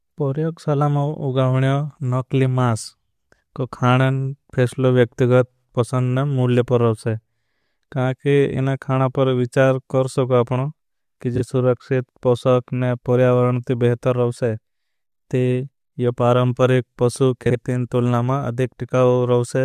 प्रयोगशसल में उगावने नकली मास को खाणान फेशलो व्यक्तिगत। पसंदन मुल्य पर रहूँसे इन खाणा पर विचार कर सोगा अपनों कि। जी सुरक्षित पसौक ने परियावरनती बेहतर रहूँसे पसौ खेतिन तुलना। मा अधिक टिकाव रहूँसे